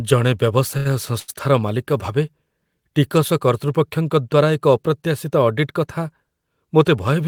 ଜଣେ ବ୍ୟବସାୟ ସଂସ୍ଥାର ମାଲିକ ଭାବେ, ଟିକସ କର୍ତ୍ତୃପକ୍ଷଙ୍କ ଦ୍ୱାରା ଏକ ଅପ୍ରତ୍ୟାଶିତ ଅଡିଟ୍ କଥା ମୋତେ ଭୟଭୀତ